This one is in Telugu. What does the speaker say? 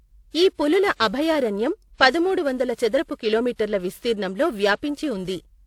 ఈ పులుల అభయారణ్యం పదమూడు వందలు చదరపు కిలోమీటర్ల విస్తీర్ణంలో వ్యాపించి ఉంది.